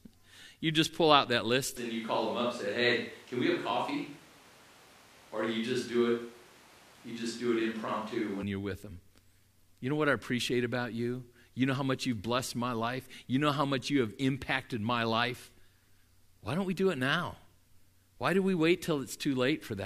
you just pull out that list and you call them up, say, "Hey, can we have coffee?" Or you just do it you just do it impromptu when you're with them. You know what I appreciate about you? You know how much you've blessed my life. You know how much you have impacted my life. Why don't we do it now? Why do we wait till it's too late for that